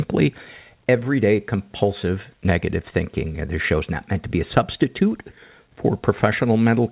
simply – everyday compulsive negative thinking. This show's not meant to be a substitute for professional mental